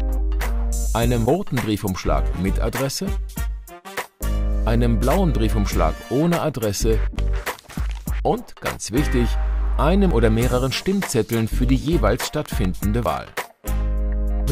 einem roten Briefumschlag mit Adresse einem blauen Briefumschlag ohne Adresse und, ganz wichtig, einem oder mehreren Stimmzetteln für die jeweils stattfindende Wahl.